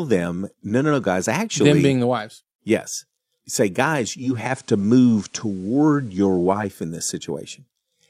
them, no, no, no, guys, actually. Them being the wives. Yes. Say, guys, you have to move toward your wife in this situation.